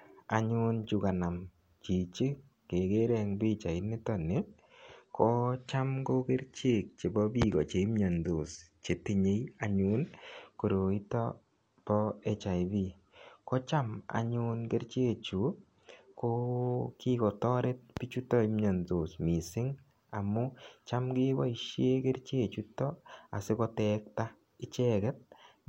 anyun chu kanam chichi kegere en pichait ni ko cham ko kerchek chebo piik chimnyantos chetinye anyun koroiton po HIV, ko cham anyun kerchechu ko kikotoret pichuto imnyandos mising amun cham keboishen kerchechuto asikotekta icheget